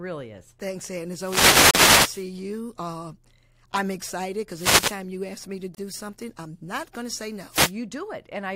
really is. Thanks, Ann. It's always a pleasure to see you. Uh, I'm excited because anytime you ask me to do something, I'm not going to say no. You do it, and I